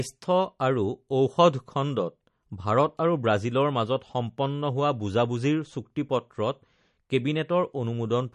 স্বাস্থ্য আৰু ঔষধখণ্ডত ভাৰত আৰু ব্ৰাজিলৰ মাজত সম্পন্ন হোৱা বুজাবুজিৰ চুক্তিপত্ৰত কেবিনেটৰ অনুমোদন